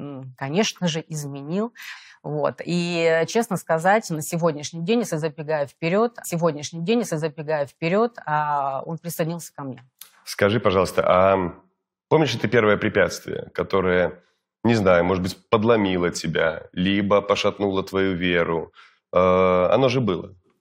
Конечно же, изменил. Вот. И, честно сказать, на сегодняшний день, если забегая вперед, а, он присоединился ко мне. Скажи, пожалуйста, а Помнишь это первое препятствие, которое, не знаю, может быть, подломило тебя, либо пошатнуло твою веру? Э, оно же было.